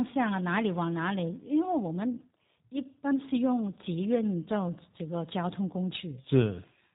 向啊，哪里往哪里，因为我们。一般是用捷运造这个交通工具。是，